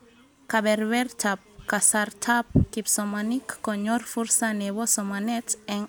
kebebertaab kasartaab kipsomanink konyor fursa nebo somanet eng